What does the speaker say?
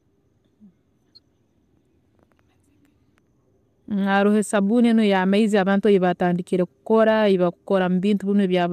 haroho esabuuni enu eyamaizi abantu eyi batandikire kukora, eyi bakukora mubintu binu ebyaburi